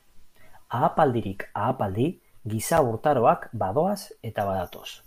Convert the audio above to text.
Ahapaldirik ahapaldi giza urtaroak badoaz eta badatoz.